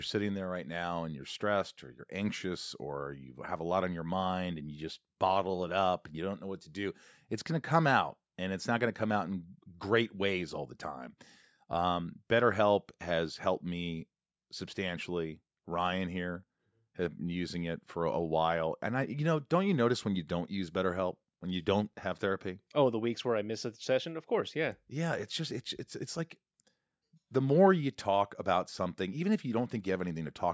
sitting there right now and you're stressed or you're anxious or you have a lot on your mind and you just bottle it up and you don't know what to do, it's going to come out and it's not going to come out in great ways all the time. Um, BetterHelp has helped me substantially. Ryan here have been using it for a while. And I, you know, don't you notice when you don't use BetterHelp? When you don't have therapy? Oh, the weeks where I miss a session, of course, yeah. Yeah, it's just it's it's it's like the more you talk about something, even if you don't think you have anything to talk